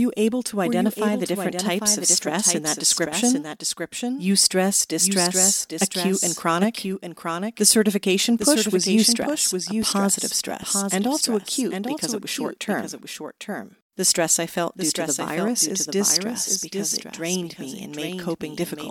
Were you able to identify the different types of stress in that description? Eustress, distress, acute and chronic? The certification push was eustress, a positive stress, and also acute because it was short term. The stress I felt due to the virus is distress because it drained me and made